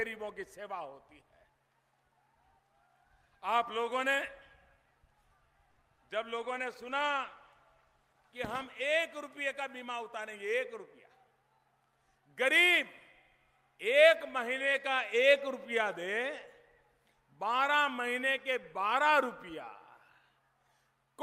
गरीबों की सेवा होती है आप लोगों ने जब लोगों ने सुना कि हम एक रुपये का बीमा उतारेंगे एक रुपया गरीब एक महीने का एक रुपया दे बारह महीने के बारह रुपया